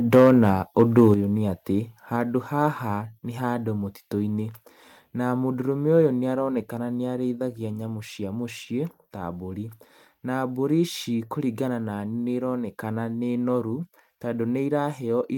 ndona ũndũ ũyũ nĩ atĩ, handũ haha nĩ handũ mũtĩtũ-inĩ, na mũndũrume ũyũ nĩaronekana nĩ arĩithagia nyamũ cia mũciĩ ta mbũri, na mbũri ici kũringana na niĩ nĩironekana nĩ noru tondũ nĩiraheo